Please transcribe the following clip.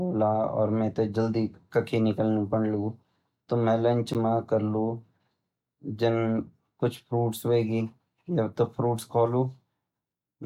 छन। तो